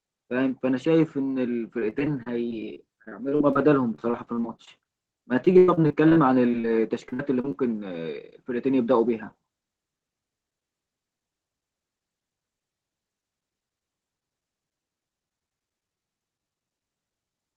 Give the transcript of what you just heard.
فاهم فانا شايف ان الفرقتين هي... هيعملوا ما بدلهم بصراحه في الماتش ما تيجي طب نتكلم عن التشكيلات اللي ممكن آه، الفرقتين يبداوا بيها